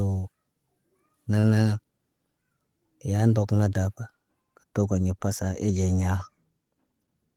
woo. Naan, yaan ndok na daba, togoɲa pasa e ɟeɲa.